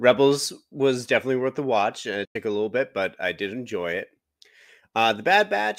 Rebels was definitely worth the watch. It took a little bit, but I did enjoy it. Uh, the Bad Batch,